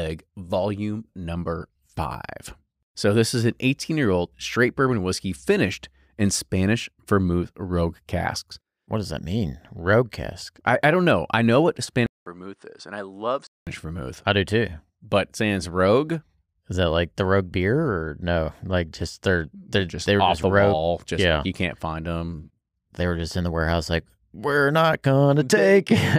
Volume Number 5. So, this is an 18 year old straight bourbon whiskey finished in Spanish vermouth rogue casks. What does that mean? Rogue cask? I, I don't know. I know what Spanish vermouth is, and I love Spanish vermouth, I do too. but saying it's rogue, Is that like the rogue beer or no? Like just they're they're just they were off just the rogue. wall. Just yeah. you can't find them. They were just in the warehouse like we're not gonna take